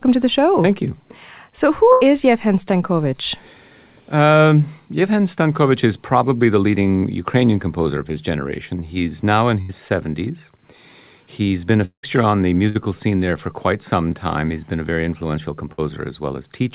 to the show. Thank you. So, who is Yevhen Stankovych? Um, Yevhen Stankovych is probably the leading Ukrainian composer of his generation. He's now in his 70s. He's been a fixture on the musical scene there for quite some time. He's been a very influential composer as well as teacher.